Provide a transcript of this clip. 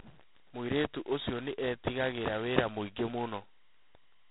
Mũirĩtu ũcio nĩ eetigagĩra wĩra mũingĩ mũno